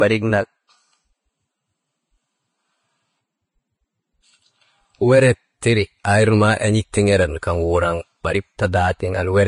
gambarik nak weret tiri aa irnu maa en̰ik tiŋeran kaŋgu wuraŋ tata tiŋ an